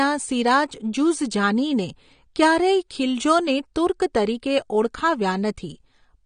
સિરાજ જુઝજાનીને ક્યારેય ખિલજોને તુર્ક તરીકે ઓળખાવ્યા નથી,